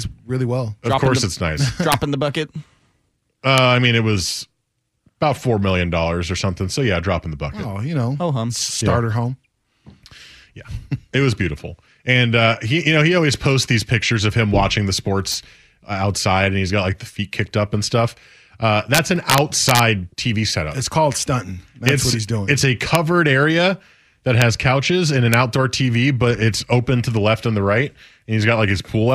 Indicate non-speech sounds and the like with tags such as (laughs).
really well. Of Dropping course the- it's nice. (laughs) Dropping the bucket. Uh, I mean, it was about four million dollars or something. So yeah, dropping the bucket. Oh, you know, Oh hum. starter home. Yeah, it was beautiful. And uh, he, you know, he always posts these pictures of him watching the sports uh, outside, and he's got like the feet kicked up and stuff. Uh, that's an outside TV setup. It's called stunting. That's what he's doing. It's a covered area that has couches and an outdoor TV, but it's open to the left and the right and he's got like his pool